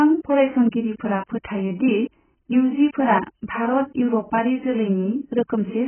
फरायसंगिरिफोरा फोथायो दि इउजिफोरा भारत इउरपआरि जोलैनि रोखोमसे